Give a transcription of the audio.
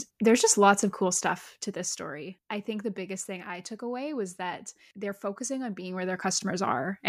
there's just lots of cool stuff to this story. I think the biggest thing I took away was that they're focusing on being where their customers are.